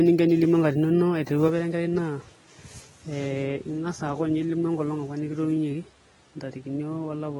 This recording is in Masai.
tenilimu enkatini ino aiteru apa ira enkerai naa ee ing'as aaku ailimu enkolong' apa nikitoiunyieki, ntarikini olapa